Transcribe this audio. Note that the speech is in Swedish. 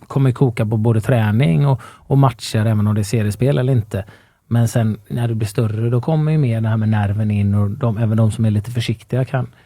kommer koka på både träning och, och matcher, även om det är seriespel eller inte. Men sen när du blir större, då kommer ju mer det här med nerven in och de, även de som är lite försiktiga kan